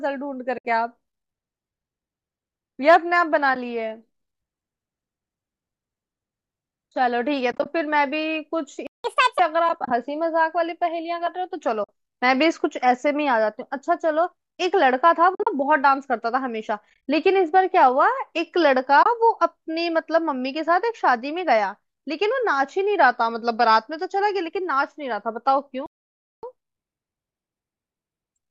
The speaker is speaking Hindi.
पजल ढूंढ करके आप ये अपने आप बना लिए चलो ठीक है तो फिर मैं भी कुछ इस टाइप से अगर आप हंसी मजाक वाली पहेलियां कर रहे हो तो चलो मैं भी इस कुछ ऐसे में ही आ जाती हूँ अच्छा चलो एक लड़का था वो ना बहुत डांस करता था हमेशा लेकिन इस बार क्या हुआ एक लड़का वो अपनी मतलब मम्मी के साथ एक शादी में गया लेकिन वो नाच ही नहीं रहा था मतलब बारात में तो चला गया लेकिन नाच नहीं रहा था बताओ क्यों